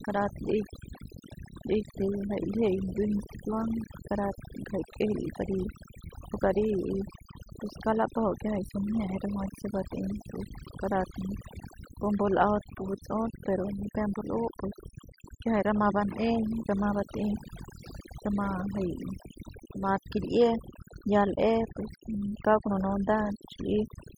karat l'eik l'ik de ngajai ljeiñ ndujueiñ stikiuang karat kjay kejel kari pu kari y pus kauk lapajau kiajay sunje rajuik se bat'ey pus karat pumbu l'ajaut buts'ut pero nipem mbul'u pus kiajay rama ban'eiñ rama bat'ey rama jay mat kil'ie ya l'e pus kauk nunu nda chi l'i